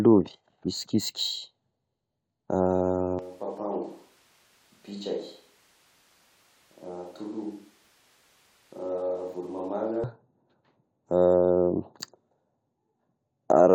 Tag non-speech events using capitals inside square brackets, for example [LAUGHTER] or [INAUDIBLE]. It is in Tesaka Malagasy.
Railovy, hisikisiky, [HESITATION] papango, bitraky, [HESITATION] toloha, [HESITATION] voromamanga, [HESITATION] [NOISE] da